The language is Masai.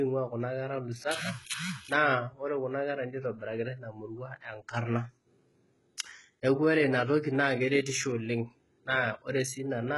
lusaka naa ore kuna kera nirobirakita ina murua enkarna ,neeku ore inatoki naa keretisho oleng ,naa ore sii ina